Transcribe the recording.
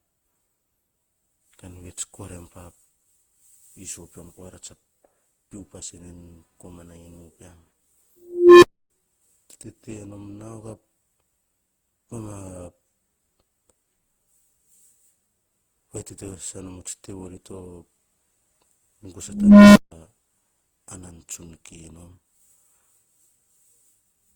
kan vets koraim pa iso pean kora tsa upas sene, komana inu pean. Tete nom nau, baima vaitete va sasai nom tsi te vori to nungu anan tsun ki nom.